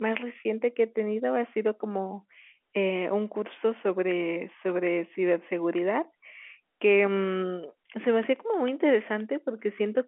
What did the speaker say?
más reciente que he tenido ha sido como eh, un curso sobre, sobre ciberseguridad. que mm, se me hacía como muy interesante porque siento